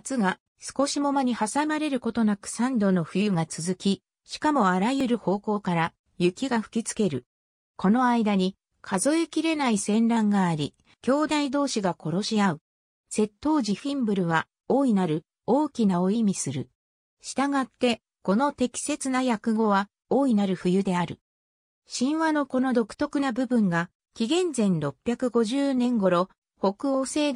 夏が少しも間に挟まれることなく3度の冬が続き、しかもあらゆる方向から雪が吹きつける。この間に数えきれない戦乱があり、兄弟同士が殺し合う。窃盗時フィンブルは、大いなる、大きなを意味する。したがって、この適切な訳語は、大いなる冬である。神話のこの独特な部分が、紀元前650年頃、北欧青